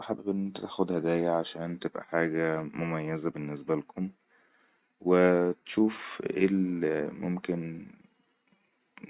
حابب تاخد هدايا عشان تبأى حاجة مميزة بالنسبة لكم وتشوف ايه اللي ممكن